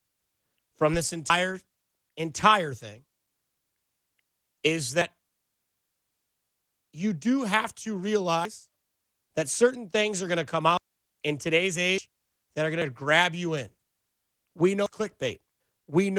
from this entire entire thing is that you do have to realize that certain things are going to come out in today's age that are going to to grab you in. We know clickbait. We